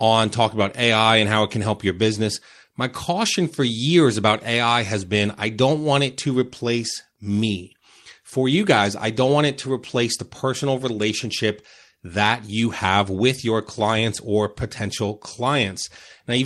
on talking about AI and how it can help your business. My caution for years about AI has been I don't want it to replace me. For you guys, I don't want it to replace the personal relationship that you have with your clients or potential clients. And I